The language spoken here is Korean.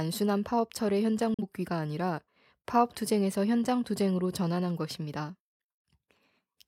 단순한 파업철의 현장 복귀가 아니라 파업 투쟁에서 현장 투쟁으로 전환한 것입니다.